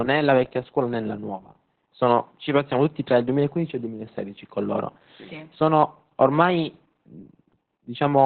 né la vecchia scuola né la nuova, sono, ci passiamo tutti tra il 2015 e il 2016 con loro. Sì. Sono ormai, diciamo,